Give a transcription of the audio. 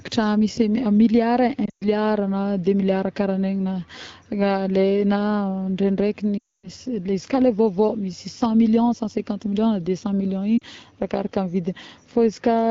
matakatra misy, misy miliary ee, un miliara na deux miliara karagniny na le na indraindraiky ny le izy ka vaovao, misy cent million, cent cinqunate million na deux-cent arakaraka ny vidigny fô izy ka